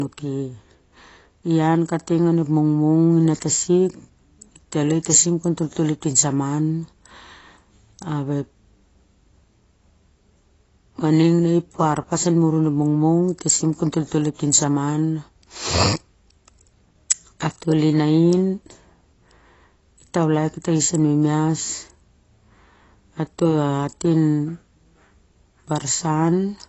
nuki ian kafing on ep mung in a tasin i slo i tsim on kon toltol ep tin saman ap e maning na i puar pas muran ep mungmung i sa lo i tasim on kon toltol ep tinsaman a to in coin tawlar ta is an mimias ap a atin barsan